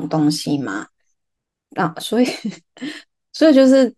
东西吗？啊，所以 所以就是